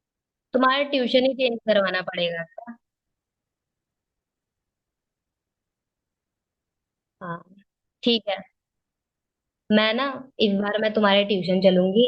तुम्हारा ट्यूशन ही चेंज करवाना पड़ेगा हाँ ठीक है मैं ना इस बार मैं तुम्हारे ट्यूशन चलूंगी